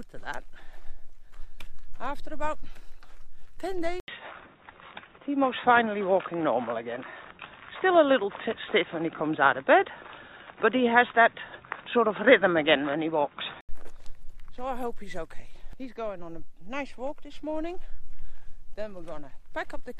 to that. After about 10 days, Timo's finally walking normal again. Still a little stiff when he comes out of bed but he has that sort of rhythm again when he walks. So I hope he's okay. He's going on a nice walk this morning. Then we're gonna pack up the